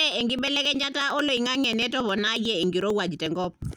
enkibelekenyata oloingange netoponayie enkirowuaj tenkop.